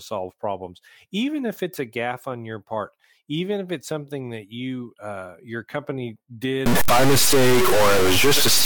solve problems, even if it's a gaff on your part, even if it's something that you uh, your company did by mistake or it was just a